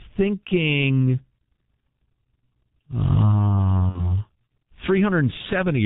thinking uh, 370